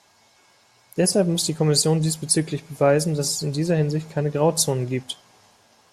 Deshalb muss die Kommission diesbezüglich beweisen, dass es in dieser Hinsicht keine Grauzonen gibt.